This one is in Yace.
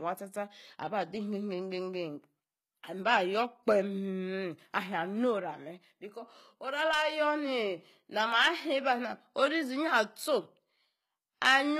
waa tse tsa aba de mabe mgbe, nagbe, mgba. Alba ayor kpeem iyanu orame. oru alayor ni na maa' naiba ara, orize ingi at sorm anyi